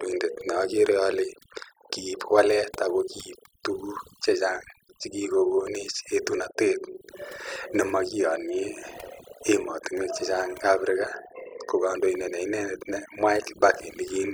kandoindet ne akere ale kiip walet ako kiip tuguk che chang' che kikokonech etunatet. Ne makiyanyei ematinwek che chang' en Africa ko kandoindet ne inendet Mwai Kibaki ne